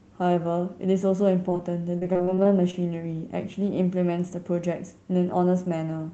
however it is also important that the government machinery actually implements the projects in an honest manner